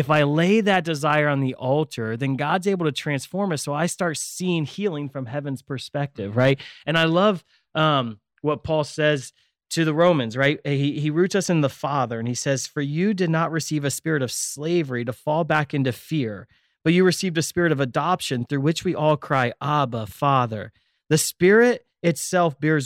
if I lay that desire on the altar, then God's able to transform us. So I start seeing healing from heaven's perspective, mm-hmm. right? And I love um, what Paul says to the Romans, right? He, he roots us in the Father and he says, For you did not receive a spirit of slavery to fall back into fear but you received a spirit of adoption through which we all cry, Abba, Father. The Spirit itself bears